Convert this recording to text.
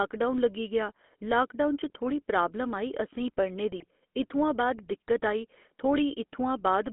lockdown लग्गी गेआ lockdown च थोह्ड़ी प्राब्लम आई असेंई पढ़ने दी इत्थुआं बाद दिक्कत आई थोह्ड़ी इत्थुआं बाद